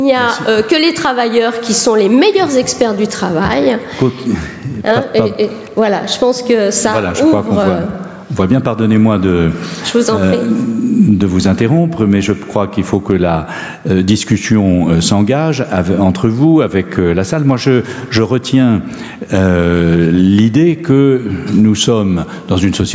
n'y a euh, que les travailleurs qui sont les meilleurs experts du travail. Hein, voilà, je pense que ça voilà, je ouvre... Crois voit, euh, on voit bien, pardonnez-moi de, vous euh, de vous interrompre, mais je crois qu'il faut que la discussion s'engage entre vous, avec la salle. Moi, je, je retiens euh, l'idée que nous sommes dans une société